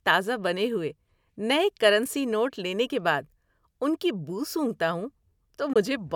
تازہ بنے ہوئے نئے کرنسی نوٹ لینے کے بعد ان کی بو سونگھتا ہوں تو مجھے